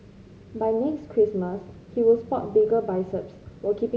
by next Christmas he will spot bigger biceps while keeping